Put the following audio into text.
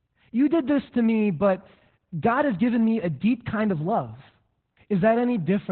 You did this to me, but God has given me a deep kind of love. Is that any different